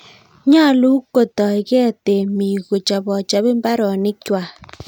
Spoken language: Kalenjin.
Wakulima wanafaa kuanza na kutayarisha shamba zao